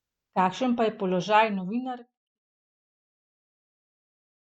Kakšen pa je položaj novinark in intelektualk danes?